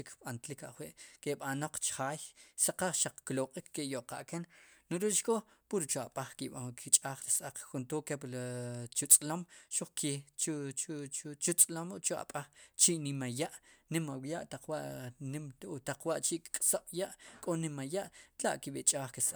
ajwi' b'antlik ke'b'anaq chjaay si qal xaq kloq'iik ke' yo'qaken no'j re ri xk'o pur chu ab'aj ki'b'aan ki' ch'aaj ri s-aaq kontood kepli chu tz'lom xuq ke chu chu chu chutz'lom o chu ab'aj chinima ya' nima ya'taq nim taq wa'chi' kksob' ya' k'o nima ya' tla' kewi' ch'aaj ke